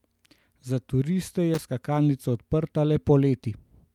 Za turiste je skakalnica odprta le poleti.